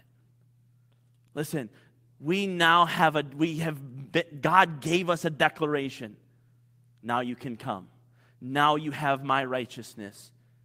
Listen, we now have a, we have, been, God gave us a declaration. Now you can come. Now you have my righteousness